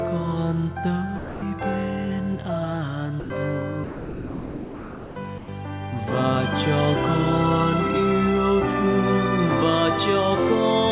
con tới bên an vui và cho con yêu thương và cho con